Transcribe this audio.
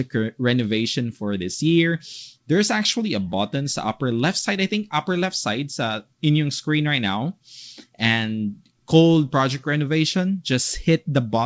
renovation for this year there's actually a button sa upper left side i think upper left side sa inyong screen right now and cold project renovation, just hit the